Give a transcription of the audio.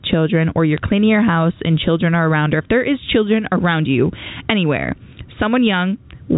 children, or you're cleaning your house and children are around, or if there is children around you anywhere, someone young